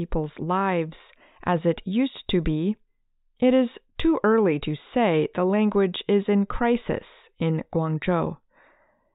people's lives as it used to be, it is too early to say the language is in crisis in Guangzhou.